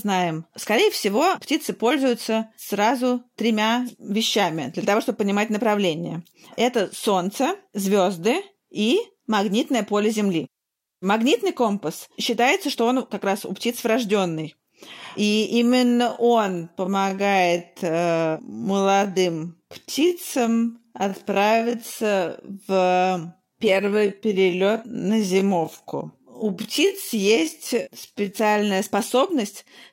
знаем. Скорее всего, птицы пользуются сразу тремя вещами для того, чтобы понимать направление. Это солнце, звезды и магнитное поле Земли. Магнитный компас считается, что он как раз у птиц врожденный. И именно он помогает э, молодым птицам отправиться в первый перелет на зимовку. У птиц есть специальная способность,